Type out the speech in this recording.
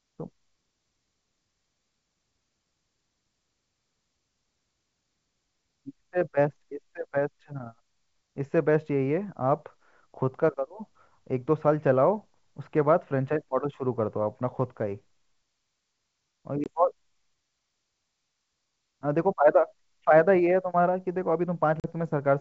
तो इससे बेस्ट इससे बेस्ट हाँ इससे बेस्ट यही है आप खुद का करो एक दो साल चलाओ उसके बाद फ्रेंचाइज मॉडल शुरू कर दो अपना खुद का ही और ये बहुत हाँ, देखो फायदा फायदा ये है तुम्हारा कि देखो अभी तुम पाँच तुम्हें सरकार